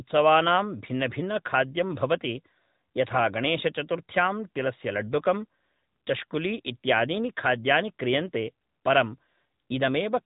उत्सवानां भिन्नभिन्नखाद्यं भवति यथा गणेशचतुर्थ्यां तिलस्य लड्डुकं, चष्कुली इत्यादीनि खाद्यानि क्रियन्ते परम् इदमेव